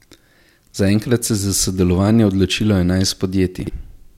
Zaenkrat se je za sodelovanje odločilo enajst podjetij.